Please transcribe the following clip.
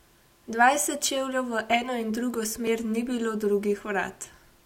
Dvajset čevljev v eno in drugo smer ni bilo drugih vrat.